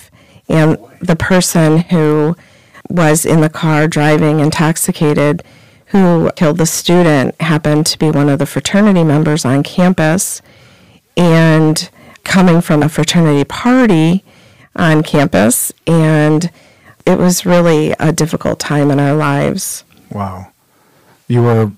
And the person who was in the car driving intoxicated who killed the student happened to be one of the fraternity members on campus. And coming from a fraternity party on campus, and it was really a difficult time in our lives. Wow. You were